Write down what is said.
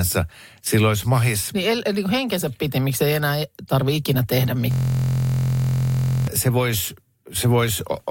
kanssa, silloin olisi mahis... Niin, el, eli henkensä piti, miksi ei enää tarvi ikinä tehdä mitään. se voisi se vois